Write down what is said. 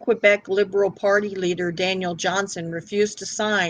Quebec Liberal Party leader Daniel Johnson refused to sign